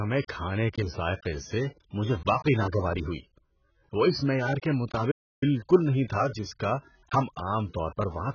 میں کھانے کے ذائقے سے مجھے واقعی ناگواری ہوئی۔ وہ اس معیار کے مطابق بالکل نہیں تھا جس کا ہم عام طور پر وہاں